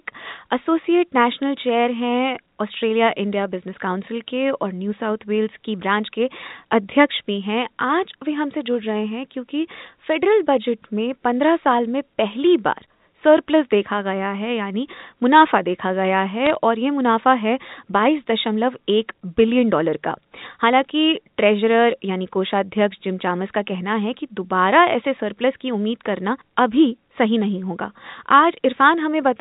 associate national chair हैं Australia India business council के और न्यू साउथ वेल्स की ब्रांच के अध्यक्ष भी हैं आज वे हमसे जुड़ रहे हैं क्योंकि फेडरल बजट में पंद्रह साल में पहली बार सरप्लस देखा गया है यानी मुनाफा देखा गया है और ये मुनाफा है बाईस दशमलव एक बिलियन डॉलर का हालांकि ट्रेजरर यानी कोषाध्यक्ष जिम चामस का कहना है कि दोबारा ऐसे सरप्लस की उम्मीद करना अभी सही नहीं होगा आज इरफान हमें